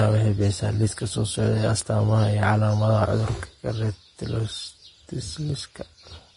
waxay bixisaa liiska soo socda ee astamaha iyo calaamadaha cudurka Reticuloendotheliosiska.